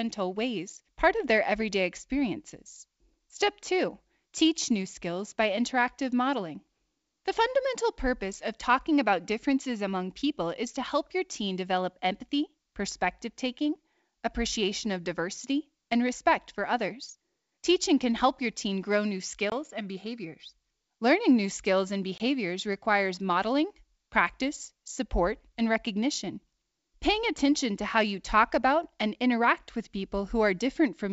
ways part of their everyday experiences. Step 2 Teach new skills by interactive modeling. The fundamental purpose of talking about differences among people is to help your teen develop empathy, perspective taking, appreciation of diversity, and respect for others. Teaching can help your teen grow new skills and behaviors. Learning new skills and behaviors requires modeling, practice, support, and recognition. Paying attention to how you talk about and interact with people who are different from